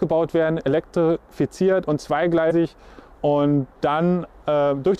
ausgebaut werden, elektrifiziert und zweigleisig. Und dann äh, durch